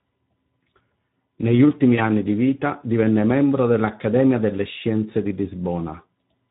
Negli ultimi anni di vita divenne membro dell'Accademia delle scienze di Lisbona.